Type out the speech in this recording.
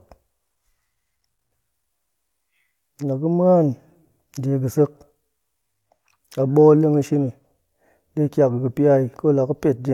laga̱ ma̱an de ga̱ sek, a ɓool ɗe ma̱ shin i ɗe ƙiak ga̱ pia i ko la ga̱ pet de